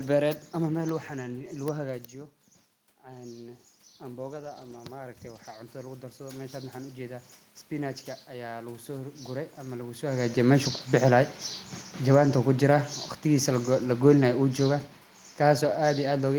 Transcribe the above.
bored ama Mel waxan ujednaa laguhagajiyoo ambogathaaa ama maaragte waxa cuntathaa lagudarsathoo meshan waxan ujethaa spinach aya lagusoguree ama lagusohagajiye meshu kubuxilaahay jawant bukujiraa waqtigisa lagoynilahag ujogaa tas o and iyo add